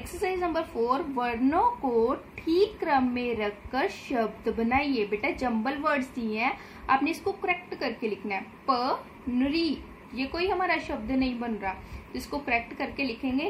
exercise number four वर्णों को ठीक क्रम में रखकर शब्द बनाइए बेटा जंबल वर्ड्स दिए हैं आपने इसको करेक्ट करके लिखना है प नरी ये कोई हमारा शब्द नहीं बन रहा तो इसको करेक्ट करके लिखेंगे